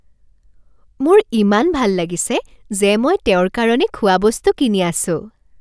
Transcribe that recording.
মোৰ ইমান ভাল লাগিছে যে মই তেওঁৰ কাৰণে খোৱাবস্তু কিনি আছো